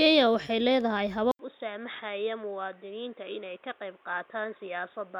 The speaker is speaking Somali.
Kenya waxay leedahay habab u saamaxaya muwaadiniinta inay ka qayb qaataan siyaasadda.